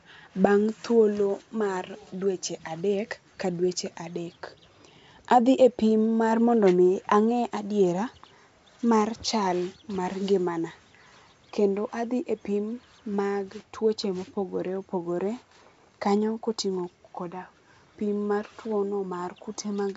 bang' thuolo mar dweche adek ka dweche adek. Adhi e pim mar mondo mi ang'e adiera mar chal mar ngimana. Kendo adhi e pim mag tuoche mopogopre opogore. Kanyo ka oting'o koda pim mar tuo no mar kute mag